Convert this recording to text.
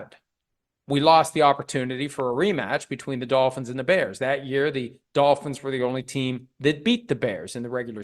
we lost the opportunity for a rematch between the Dolphins and the Bears. That year, the Dolphins were the only team that beat the Bears in the regular